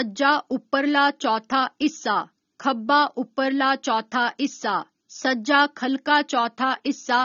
सज्जा उप्परला चौथा हिस्सा, खब्बा उप्परला चौथा हिस्सा, सज्जा ख'ल्लका चौथा हिस्सा